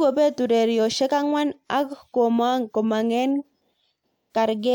Kikobet urerioshek angwan ak komong eng kargei.